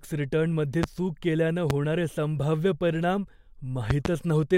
रिटर्नमध्ये चूक केल्यानं होणारे संभाव्य परिणाम माहीतच नव्हते